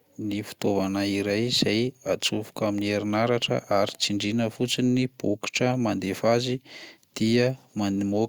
ny fitaovana iray zay atsofoka amin'ny herinaratra ary tsindriana fotsiny ny bokotra mandefa azy dia mamoaka